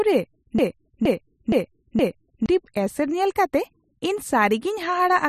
ᱨᱮ ᱯᱚᱡᱤᱴᱤᱵᱷ ᱮᱥᱮᱨ ᱧᱮᱞ ᱠᱟᱛᱮ ᱤᱧ ᱥᱟᱹᱨᱤᱜᱮᱧ ᱦᱟᱦᱟᱲᱟᱜ